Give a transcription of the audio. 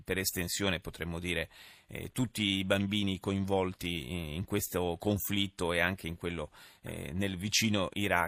per estensione potremmo dire tutti i bambini coinvolti in questo conflitto e anche in quello nel vicino Iraq